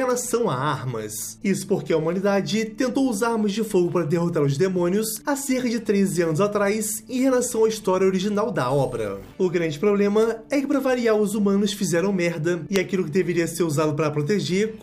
relação a armas. Isso porque a humanidade tentou usar armas de fogo para derrotar os demônios há cerca de 13 anos atrás em relação à história original da obra. O grande problema é que para variar os humanos fizeram merda e aquilo que deveria ser usado para proteger